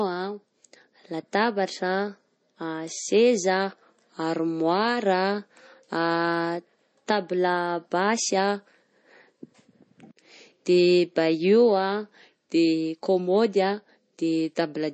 latabatra, seza, armoara table basy, de bahut a, de kômody, de table